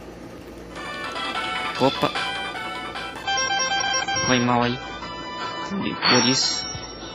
Opa. Foi mal aí. Por isso.